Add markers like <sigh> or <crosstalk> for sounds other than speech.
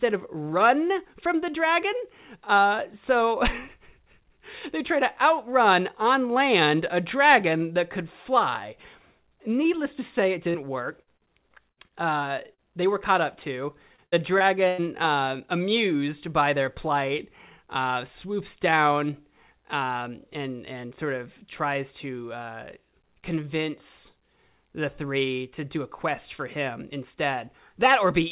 of run from the dragon. Uh, so <laughs> they try to outrun on land a dragon that could fly. Needless to say, it didn't work. Uh, they were caught up to. The dragon, uh, amused by their plight, uh, swoops down um, and and sort of tries to uh, convince the three to do a quest for him instead. That or be